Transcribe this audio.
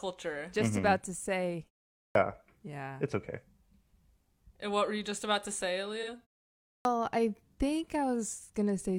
culture just mm-hmm. about to say yeah yeah it's okay and what were you just about to say elia well i think i was gonna say